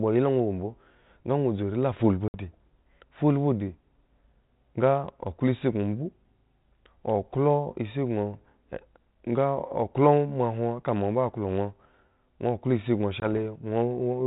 kpha yi la ŋwo wombo nga dzu are la fu lubhu di fulu bhu di nga oklo isi gŋo mbo oklo isi gŋo nga oklo mahwon eka ba moa klo ŋwo ŋwo klo isi gŋo shale ŋwo